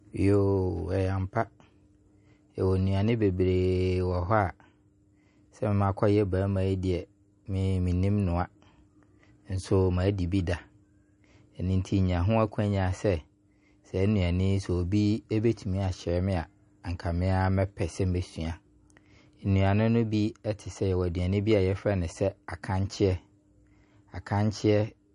ɛyɛ ampa. Yɛwɔ nnuane bebree wɔ hɔ a makɔ yɛ bɛɛma yi deɛ mennim noa nso madi di da. Ɛno nti nya akwannya sɛ saa nnuane sɛ obi bɛtumi akyerɛ me a anka me a mɛpɛ sɛ mesua. Nnuane ne no bi ɛte sɛ, yɛwɔ aduane bi a yɛfrɛ no sɛ Akankyeɛ. Akankyɛe